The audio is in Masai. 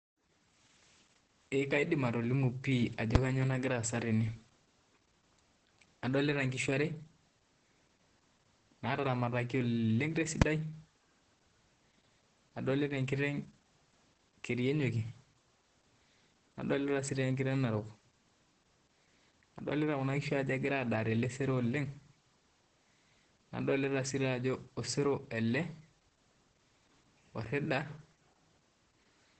Eek kaidim atolimu pih ajo kanyioo nagira aasa tene adolita inkishu are naataramataki oleng tesida adolita enkitenga keri enyokie nadolita enkiteng narok nadoita ajo osero ele orida